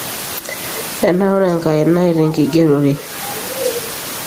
enaura enkaina ai tenkingerore